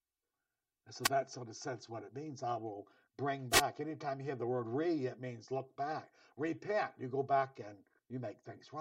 And so that sort of sense what it means. I will bring back. Anytime you hear the word re, it means look back. Repent. You go back and you make things